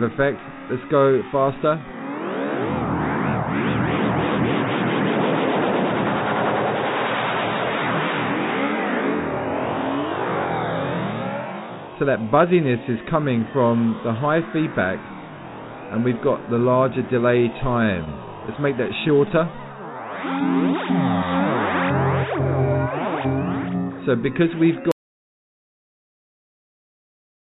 effect. Let's go faster. So that buzziness is coming from the high feedback and we've got the larger delay time. Let's make that shorter. So because we've got